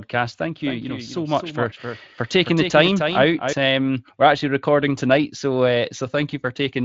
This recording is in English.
podcast, thank you you know so much for for taking the time out. Um, we're actually recording tonight, so uh, so thank you for taking